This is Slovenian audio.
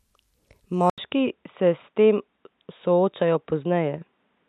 Moški se s tem soočajo pozneje.